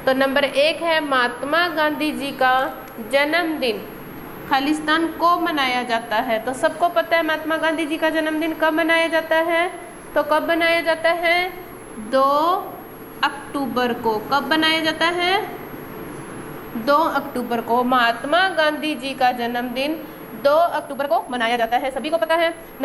तो नंबर एक है महात्मा गांधी जी का जन्मदिन खालिस्तान को मनाया जाता है तो सबको पता है महात्मा गांधी जी का जन्मदिन कब मनाया जाता है तो कब मनाया जाता है दो अक्टूबर को कब मनाया जाता है दो अक्टूबर को महात्मा गांधी जी का जन्मदिन दो अक्टूबर को मनाया जाता है सभी को पता है